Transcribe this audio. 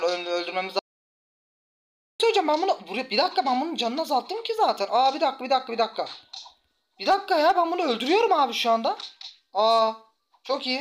öldürmemiz söyleyeceğim ben bunu bir dakika ben bunun canını azalttım ki zaten. Aa bir dakika bir dakika bir dakika. Bir dakika ya ben bunu öldürüyorum abi şu anda. Aa çok iyi.